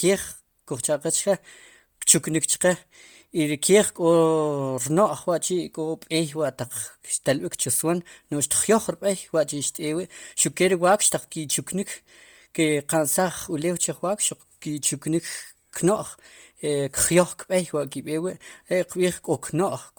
keej kuj cha'qe chke kchuknik chqe i ri keej k'o rno'j wa'chi' k'o b'eey xtelb'ik chu swoon xtjyoj rb'ey wa'chi' xt'eek wi' xuqke ri waakx ataq ki' chuknik ke' qansaj ulew chij waakx ki' chuknik kno'j kjyoj kb'ey wa' ki' b'eek wi' are' qb'iij k'o